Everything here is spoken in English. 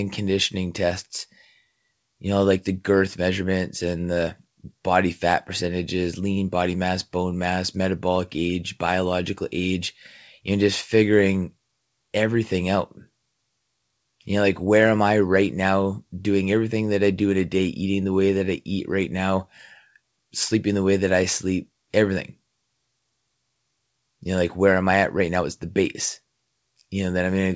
and conditioning tests, you know, like the girth measurements and the body fat percentages, lean body mass, bone mass, metabolic age, biological age, you know, just figuring everything out you know, like where am I right now doing everything that I do in a day, eating the way that I eat right now, sleeping the way that I sleep, everything. You know, like where am I at right now is the base. You know, then I'm going to